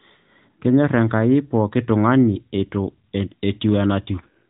Kenyorr Enkai pooki tung'ani etiu enetiu